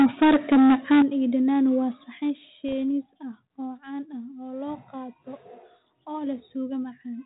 doofaarka macaan iyo dhanaan waa saxan Shiinees ah oo caan ah oo la qaato oo leh suugo macaan.